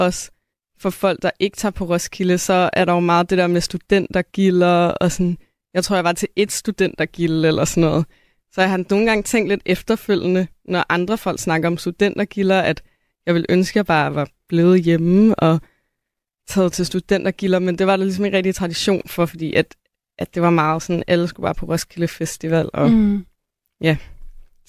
også, for folk, der ikke tager på Roskilde, så er der jo meget det der med studentergilder og sådan. Jeg tror, jeg var til et studentergilde eller sådan noget. Så jeg har nogle gange tænkt lidt efterfølgende, når andre folk snakker om studentergilder, at jeg ville ønske, at jeg bare var blevet hjemme og taget til studentergilder, men det var der ligesom ikke rigtig tradition for, fordi at, at det var meget sådan, alle skulle bare på Roskilde Festival. Og, mm. Ja.